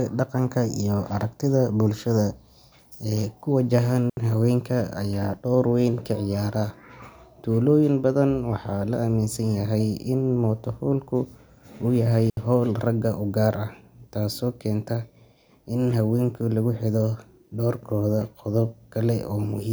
dhaqanka iyo aragtida bulshada ee ku wajahan haweenka ayaa door weyn ka ciyaara. Tuulooyin badan waxaa la aaminsan yahay in mooto-fuulku uu yahay hawl ragga u gaar ah, taasoo keenta in haweenka lagu xadido doorkooda. Qodob kale oo muhiim